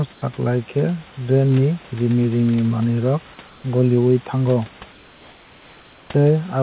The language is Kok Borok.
saklai khe drain ni rimi rimi manwui rok goliwui thango. Tei